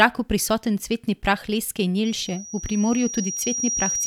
zraku prisoten cvetni prah leske in jelše, v Primorju tudi cvetni prah